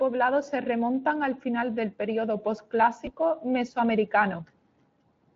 poblado se remontan al final del período postclásico mesoamericano.